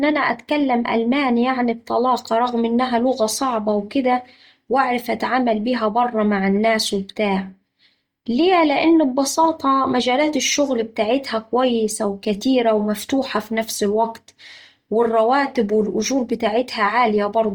أنا أتكلم ألماني يعني بطلاقة رغم إنها لغة صعبة وكدا وأعرف أتعامل بيها برا مع الناس وبتاع. ليه، لأن ببساطة مجالات الشغل بتاعتها كويسة وكتيرة ومفتوحة في نفس الوقت والرواتب والأجور بتاعتها عالية برضه